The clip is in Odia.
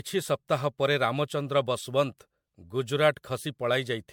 କିଛି ସପ୍ତାହ ପରେ ରାମଚନ୍ଦ୍ର ବସୱନ୍ତ ଗୁଜରାଟ ଖସି ପଳାଇ ଯାଇଥିଲେ